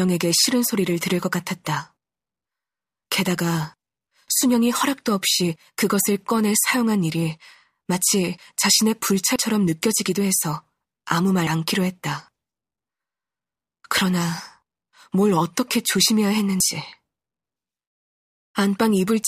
진영에게 싫은 소리를 들을 것 같았다. 게다가 순영이 허락도 없이 그것을 꺼내 사용한 일이 마치 자신의 불찰처럼 느껴지기도 해서 아무 말 않기로 했다. 그러나 뭘 어떻게 조심해야 했는지. 안방